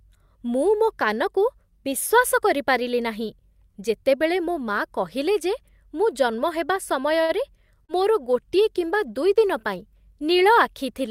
ମୁଁ ମୋ କାନକୁ ବିଶ୍ୱାସ କରିପାରିଲି ନାହିଁ ଯେତେବେଳେ ମୋ ମା' କହିଲେ ଯେ ମୁଁ ଜନ୍ମ ହେବା ସମୟରେ ମୋର ଗୋଟିଏ କିମ୍ବା ଦୁଇ ଦିନ ପାଇଁ ନୀଳ ଆଖି